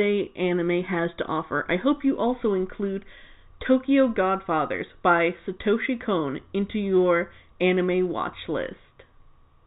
anime has to offer, I hope you also include Tokyo Godfathers by Satoshi Kon into your anime watch list.